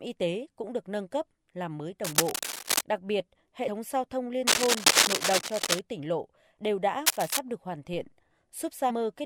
y tế cũng được nâng cấp, làm mới đồng bộ. Đặc biệt, hệ thống giao thông liên thôn, nội đồng cho tới tỉnh lộ đều đã và sắp được hoàn thiện, giúp Sa Mơ kết